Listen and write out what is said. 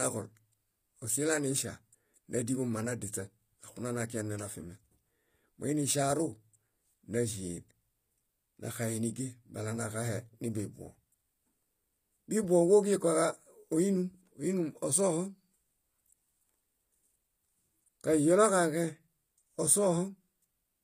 osilaniŝa, nádiḃu mma nadiśen naxunanakiġanenafimen. Moiniŝaru, náĵeen, náxahenige balanaġahe nibibuõ. Bibuõ kóġie koo óinum, óinum osohom, kahielo kaġẽ osohom.